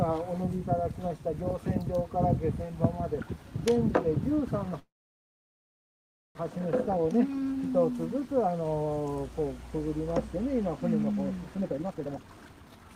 今お乗りいただきました乗船場から下船場まで全部で13の橋の下をね一つずつあのこうくぐりましてね今船の方を進めておりますけども。